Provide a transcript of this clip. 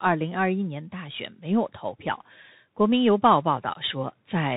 2021年大选没有投票。《国民邮报》报道说，在